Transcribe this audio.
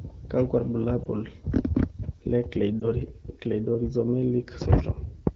kakwa ibulabul ee Cleidorhizomelic syndrome.